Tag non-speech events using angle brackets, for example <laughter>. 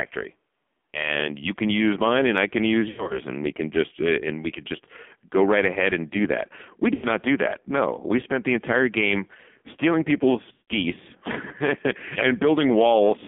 factory. And you can use mine and I can use yours. And we can just, uh, and we could just go right ahead and do that. We did not do that. No, we spent the entire game stealing people's geese <laughs> yep. and building walls so